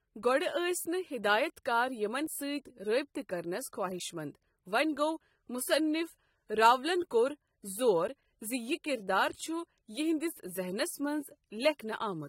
گۅڈٕ ٲسۍ نہٕ ہدایت کار یِمن ستۍ رٲبطٕ کرنس خوٲہشمند وۅنۍ گوٚو مصنف راولن کوٚر زور زِ یہِ کردار چھُ یہنٛدِس ذہنس منٛز لیکھنہٕ آمت۔